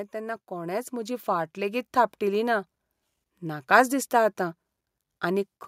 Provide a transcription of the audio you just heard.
तेन्ना कोणेच म्हजी फाट लेगीत थापटिली ना, नाकाच दिसता आतां आनीक